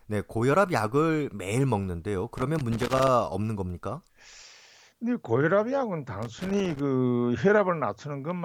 네, 고혈압 약을 매일 먹는데요. 그러면 문제가 없는 겁니까? 네, 고혈압 약은 단순히 그 혈압을 낮추는 것만